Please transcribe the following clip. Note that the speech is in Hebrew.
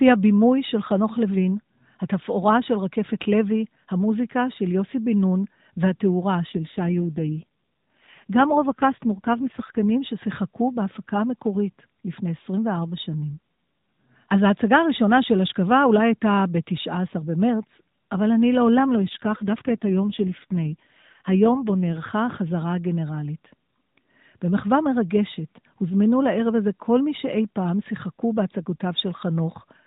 הבימוי של חנוך לוין, התפאורה של רקפת לוי, המוזיקה של יוסי בן נון והתאורה של שי יהודאי. גם רוב הקאסט מורכב משחקנים ששיחקו בהפקה המקורית לפני 24 שנים. אז ההצגה הראשונה של אשכבה אולי הייתה ב-19 במרץ, אבל אני לעולם לא אשכח דווקא את היום שלפני, היום בו נערכה החזרה הגנרלית. במחווה מרגשת הוזמנו לערב הזה כל מי שאי פעם שיחקו בהצגותיו של חנוך,